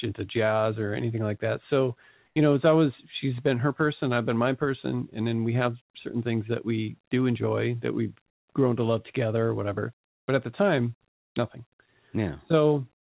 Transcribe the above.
into jazz or anything like that. So, you know, it's always she's been her person, I've been my person, and then we have certain things that we do enjoy that we've grown to love together or whatever. But at the time, nothing. Yeah. So,